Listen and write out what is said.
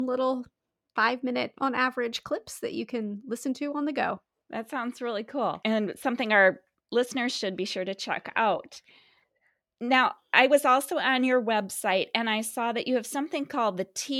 little five minute on average clips that you can listen to on the go. That sounds really cool. And something our listeners should be sure to check out. Now, I was also on your website and I saw that you have something called the Tea